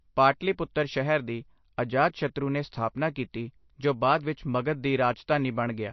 ਪਾਟਲੀਪੁੱਤਰ ਸ਼ਹਿਰ ਦੀ ਅਜਾਤਸ਼ਤਰੂ ਨੇ ਸਥਾਪਨਾ ਕੀਤੀ ਜੋ ਬਾਅਦ ਵਿੱਚ ਮਗਧ ਦੀ ਰਾਜਧਾਨੀ ਬਣ ਗਿਆ।